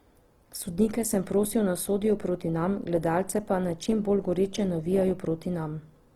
Sodnike sem prosil, naj sodijo proti nam, gledalce pa, naj čim bolj goreče navijajo proti nam.